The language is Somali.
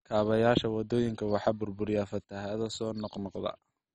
Kaabayaasha wadooyinka waxaa burburiya fatahaadaha soo noqnoqda.